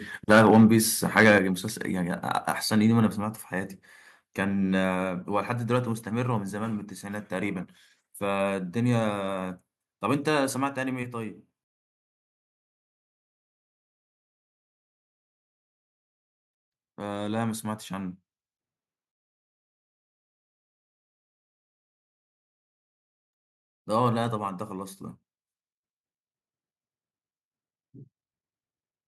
لا ون بيس حاجة مسلسل يعني احسن انمي انا سمعته في حياتي كان آه، هو لحد دلوقتي مستمر ومن زمان من التسعينات تقريبا فالدنيا طب انت سمعت انمي ايه طيب آه لا ما سمعتش عنه اه لا طبعا ده خلصت